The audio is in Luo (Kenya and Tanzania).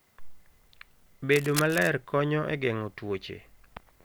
Bedo maler konyo e geng'o tuoche.